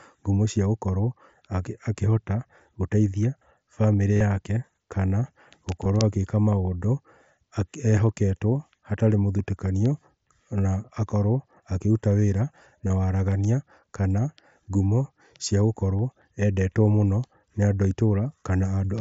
ngumo cia gũkorwo akĩhota gũteithia bamĩrĩ yake kana gũkorwo agĩka maũndũ ehoketwo hatarĩ mũthutũkanio na akorwo akĩruta wĩra na waragania kana ngumo cia gũkorwo endetwo mũno nĩ andũ a itũũra kana andũ